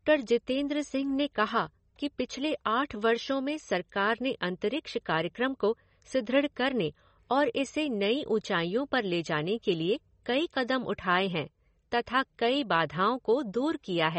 जितेंद्र सिंह ने कहा कि पिछले आठ वर्षों में सरकार ने अंतरिक्ष कार्यक्रम को सुदृढ़ करने और इसे नई ऊंचाइयों पर ले जाने के लिए कई कदम उठाए हैं तथा कई बाधाओं को दूर किया